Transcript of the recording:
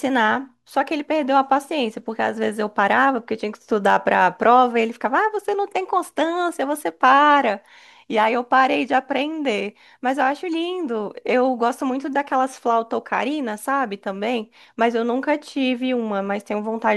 ensinar. Só que ele perdeu a paciência, porque às vezes eu parava, porque eu tinha que estudar para a prova, e ele ficava: "Ah, você não tem constância, você para". E aí eu parei de aprender. Mas eu acho lindo. Eu gosto muito daquelas flauta ocarina, sabe, também, mas eu nunca tive uma, mas tenho vontade